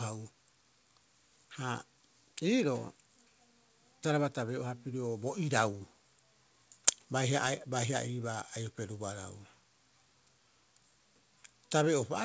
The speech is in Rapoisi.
Ha iiroo taraba tabeo'aha pirio bo irau baiha iibaa aiope rubarau. Tabeo'upa